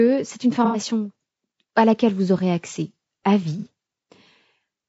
que c'est une formation à laquelle vous aurez accès à vie,